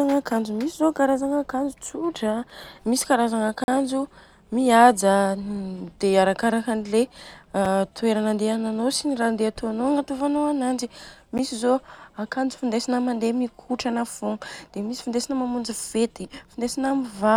akanjo, misy zô karazagna akanjo tsotra a, misy karazagna mihaja dia arakarakan'le toerana andiananô sy ny raha handeha atônô agnatovanô ananjy. Misy zô akanjo findesina mandeha mikotrana fogna dia misy findesina mamonjy fety, findesina mivavaka,